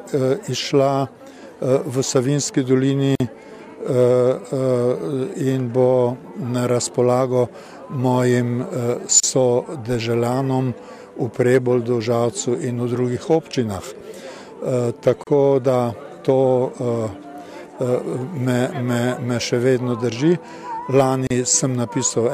eh, išla uh, v Savinski dolini uh, uh, in bo na razpolago mojim uh, sodeželanom v Preboldu, Dožavcu in v drugih občinah. Uh, tako da to uh, me, me, me še vedno drži. Lani sem napisal